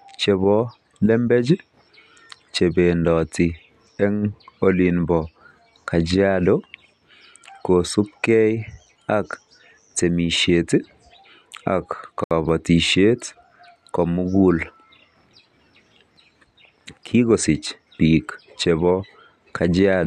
chebo lembech chebendati eng olinbo Kajiado kosupgei ak temishet ak kobatishet komugul. Kikosich biik chebo Kajiado